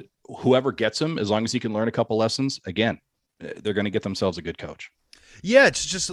whoever gets him, as long as he can learn a couple lessons, again, eh, they're going to get themselves a good coach. Yeah, it's just